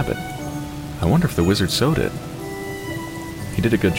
I wonder if the wizard sewed it. He did a good